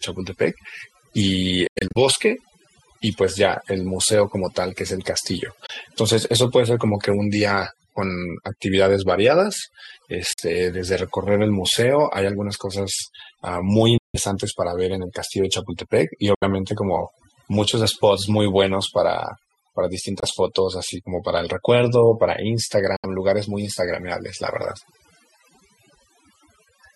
Chapultepec y el bosque, y pues ya el museo como tal, que es el castillo. Entonces, eso puede ser como que un día con actividades variadas, este, desde recorrer el museo, hay algunas cosas ah, muy interesantes para ver en el castillo de Chapultepec y obviamente como muchos spots muy buenos para, para distintas fotos, así como para el recuerdo, para Instagram, lugares muy instagramables, la verdad.